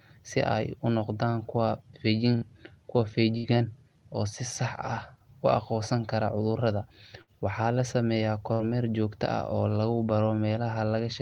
sii ey unoqdaan kuwa fiijigan oo si saax ah u aqonsani karo cudurada waaxa lasameya kor meer joogta ah oo laga